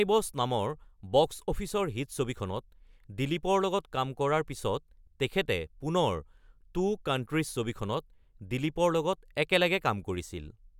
বছ নামৰ বক্স অফিচৰ হিট ছবিখনত দিলীপৰ লগত কাম কৰাৰ পিছত তেখেতে পুনৰ টু কান্ট্ৰিজ ছবিখনত দিলীপৰ লগত একেলগে কাম কৰিছিল।